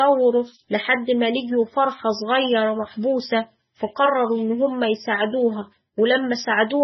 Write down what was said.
يدورو لحد ما لقيو فرخة صغيرة محبوسة، فقررو إن هما يساعدوها ولما ساعدوها